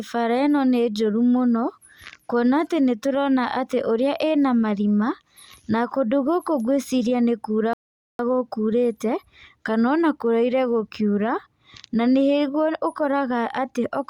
bara ĩno nĩ njũru mũno. Kuona atĩ nĩ tũrona atĩ ũrĩa ĩna marima, na kũndũ gũkũ ngwĩciria nĩ kura gũkurĩte kana ona kũraire gũkiura. Na nĩguo ũkoraga atĩ